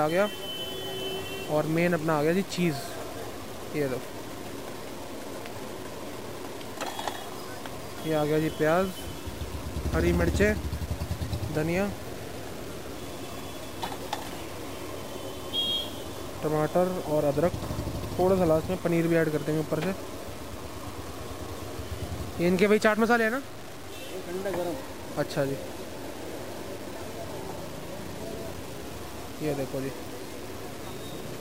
आ गया और मेन अपना आ गया जी चीज़ ये दो ये आ गया जी प्याज़ हरी मिर्चें धनिया टमाटर और अदरक थोड़ा सा लास्ट में पनीर भी ऐड कर देंगे ऊपर से ये इनके भाई चाट मसाले हैं ना ठंडा गरम अच्छा जी ये देखो जी